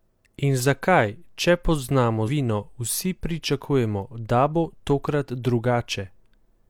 In zakaj, če poznamo zgodovino, vsi pričakujemo, da bo tokrat drugače?